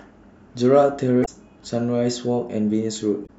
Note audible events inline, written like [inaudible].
[noise] Gerald Terrace Sunrise Walk and Venus Road